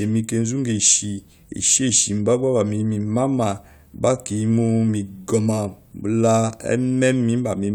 oshami kanzu ngashi esh ishembo gba ba meyi memama le gba kiyi meguma ememe mba me